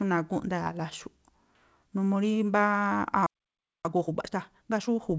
nagúnꞌ nda̱ya̱a̱la xu̱ꞌ, numuu rí mbáá a̱goo ju̱ba̱ꞌ xtáa̱, ngáa̱ xú